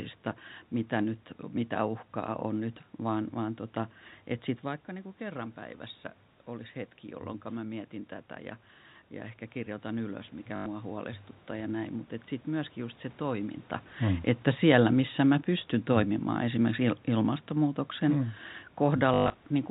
mitä nyt, mitä uhkaa on nyt, vaan, vaan tota, että sitten vaikka niin kuin kerran päivässä – olisi hetki, jolloin mä mietin tätä ja, ja ehkä kirjoitan ylös, mikä mua huolestuttaa ja näin. Mutta sitten myöskin just se toiminta, mm. että siellä missä mä pystyn toimimaan esimerkiksi il- ilmastonmuutoksen mm. kohdalla niin